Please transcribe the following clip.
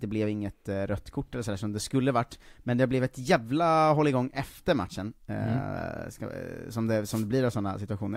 blev inget eh, rött kort eller sådär som det skulle varit, men det blev ett jävla hålligång efter matchen, eh, mm. ska, eh, som, det, som det blir av sådana situationer.